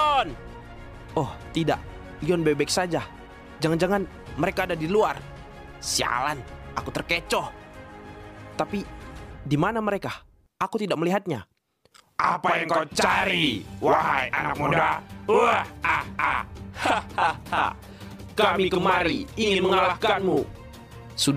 Leon! Oh, tidak. Leon bebek saja. Jangan-jangan mereka ada di luar. Sialan, aku terkecoh. Tapi di mana mereka? Aku tidak melihatnya. Apa yang kau cari, wahai anak muda? Wah, ah, ah. Kami kemari ingin mengalahkanmu. Sudah